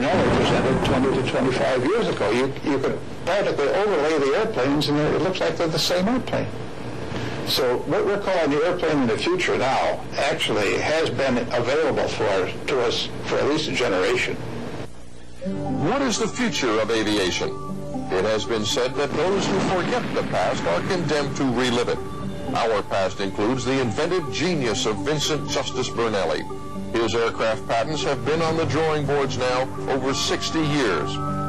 Burnelli presented 20 to 25 years ago. You, you could practically overlay the airplanes and it looks like they're the same airplane. So what we're calling the airplane in the future now actually has been available for to us for at least a generation. What is the future of aviation? It has been said that those who forget the past are condemned to relive it. Our past includes the inventive genius of Vincent Justus Burnelli. His aircraft patents have been on the drawing boards now over 60 years.